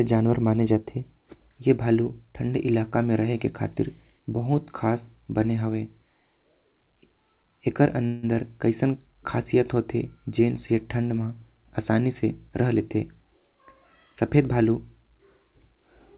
जानवर माने जाते। ए भालू ठंडे इलाका मे रहे के खातिर बहुत खास बने हैवे। एकर अन्दर कैसन खासियत हावी जेन से ठंड म आसानी से रहा लेते। सफेद भालू